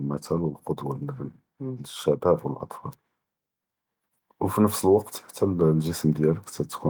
אלמת’ל ו אלקדוה ללשבאב ו אלאטפאל, ו פי נפס אלוקת חתה אלג’סם דיאלכ תתכון